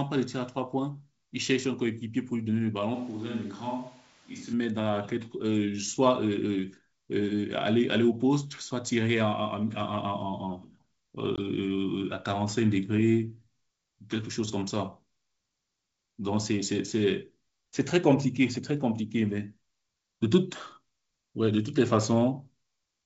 pas le tir à trois points. Il cherche un coéquipier pour lui donner le ballon, poser un écran. Il se met dans la tête, euh, soit, euh, euh, euh, aller, aller au poste, soit tirer en, en, en, en, en- en- euh, à 45 degrés, quelque chose comme ça. Donc, c'est, c'est, c'est, c'est très compliqué, c'est très compliqué, mais de toute, ouais, de toutes les façons,